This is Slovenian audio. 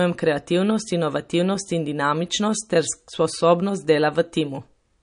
kreativnost, inovativnost in dinamičnost ter sposobnost dela v timu.